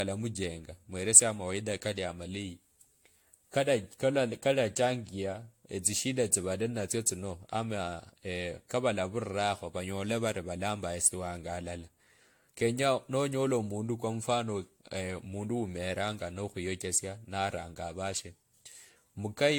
kalamjenga. mwelesie amawaidha amaleyi. kala kalachangiya etsisheda tsivali ninetso tsino amu kavavurirakho vonyole vari valambasuanga alala kenya nonyola omundu kwa mfano mundu umelanga nokhuyochesia naranga avashe mkaye